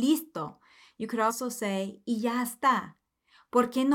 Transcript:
listo. You could also say, y ya está. ¿Por qué no